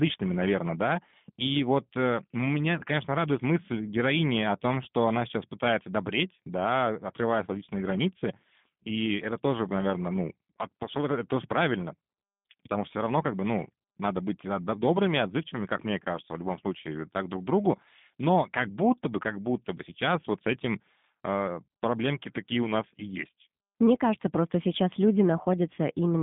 наверное, да. И вот э, меня, конечно, радует мысль героини о том, что она сейчас пытается добреть, да, отрывая свои личные границы. И это тоже, наверное, ну, от, это тоже правильно. Потому что все равно, как бы, ну, надо быть добрыми, отзывчивыми, как мне кажется, в любом случае, так друг другу. Но как будто бы, как будто бы сейчас вот с этим а, проблемки такие у нас и есть. Мне кажется, просто сейчас люди находятся именно